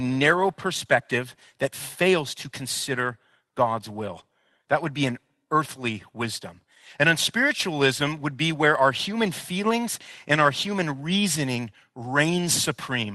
narrow perspective that fails to consider God's will. That would be an earthly wisdom. And unspiritualism would be where our human feelings and our human reasoning reign supreme